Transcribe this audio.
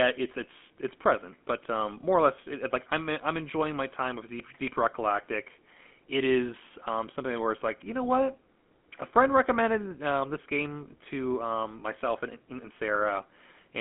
that it's it's it's present. But um, more or less, it, like I'm I'm enjoying my time with Deep Deep Rock Galactic. It is um, something where it's like you know what, a friend recommended um, this game to um, myself and, and Sarah,